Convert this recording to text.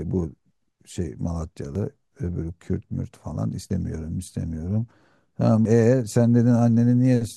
bu şey Malatyalı öbürü Kürt mürt falan istemiyorum istemiyorum. Tamam e sen dedin anneni niye s-